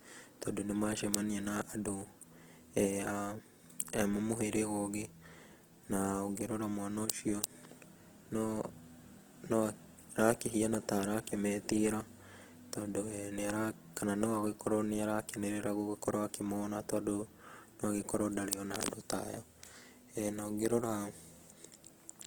tondũ nĩ macemania na andũ a mũhĩrĩga ũngĩ, na ũngĩrora mwana ũcio no arakihiana ta arakĩmetigĩra tondũ no agĩkorwo nĩ arakenerera gũgĩkorwo akĩmona tondũ no agĩkorwo ndarĩ ona andũ ta aya. Na ũngĩrora